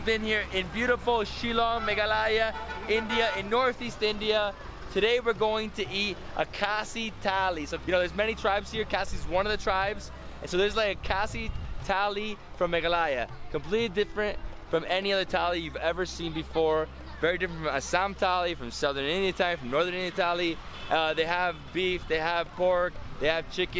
Been here in beautiful Shillong, Meghalaya, India, in Northeast India. Today we're going to eat a Khasi Thali. So, you know, there's many tribes here. Khasi is one of the tribes. And so there's like a Khasi Thali from Meghalaya. Completely different from any other Thali you've ever seen before. Very different from Assam Thali, from Southern India, Thali, from Northern India Thali. Uh, they have beef, they have pork, they have chicken.